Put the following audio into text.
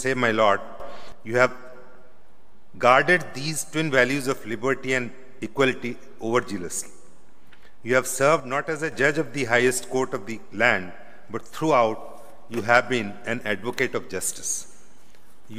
say, my lord, you have guarded these twin values of liberty and equality overzealously. You have served not as a judge of the highest court of the land, but throughout you have been an advocate of justice.